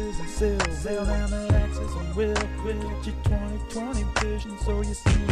and cyls. Sail down that axis and will. Will get your 2020 vision so you see